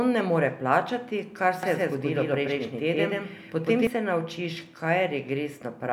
ne more plačati, kar se je zgodilo prejšnji teden, potem se naučiš, kaj je regresno